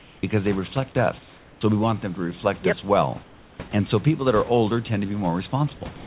because they reflect us. So we want them to reflect yep. us well. And so people that are older tend to be more responsible,